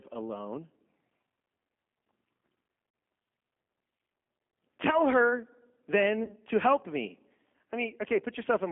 alone? Tell her then to help me. I mean, okay, put yourself in